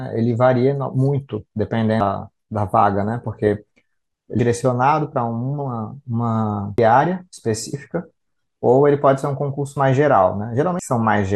ele varia no- muito dependendo da, da vaga, né? Porque Ele direcionado para uma, uma sub-área específica, ou ele pode ser um concurso mais geral, né? Geralmente que são mais